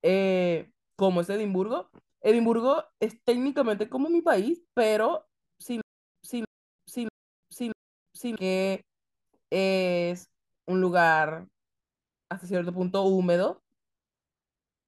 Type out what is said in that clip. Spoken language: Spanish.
eh, ¿cómo es Edimburgo? Edimburgo es técnicamente como mi país, pero sin que es un lugar hasta cierto punto húmedo